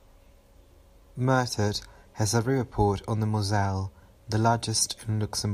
Mertert has a river port on the Moselle, the largest in